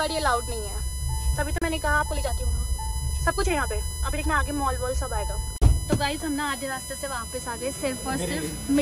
वाड़ी अलाउड नहीं है अच्छा। तभी तो मैंने कहा आपको ले जाती हूँ वहाँ सब कुछ है यहाँ पे अभी देखना आगे मॉल वॉल सब आएगा तो गाइज हम ना आधे रास्ते से वापस आ गए सिर्फ और सिर्फ